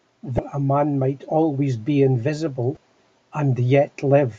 There a man might always be invisible — and yet live.